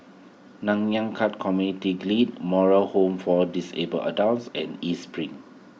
Nanyang Khek Community Moral Home for Disabled Adults and East Spring